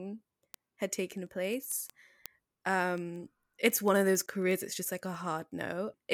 had taken place. Um, it's one of those careers it's just like a hard no.